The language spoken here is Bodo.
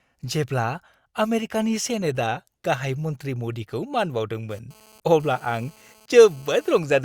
जेब्ला आमेरिकानि सेनेटआ गाहाय मन्थ्रि मदिखौ मान बाउदोंमोन अब्ला आं जोबोद